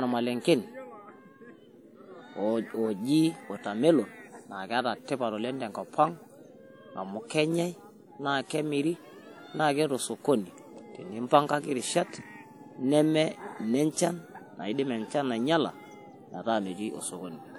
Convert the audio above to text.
naa maleng'een o oji watermelon naa keeta tipaat oleng to nkopang amu kenyaai na kemerii naa keoto sokoni, tini imbang'aaki rishaat naa mee nee nchaan naidim enchaan ainyalaa, etaa mejii osokoni.